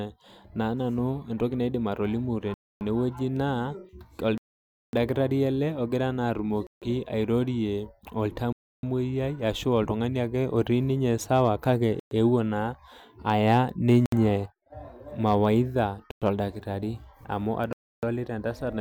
naa nanu entoki naidim atolimu tenewoji naa, oldakitari ele okira naa atumoki airorie oltamoyia ashu oltungani ake otii ninye sawa kake eeuo naa aya ninye mawaidha toldakitari. Amu adolita entasat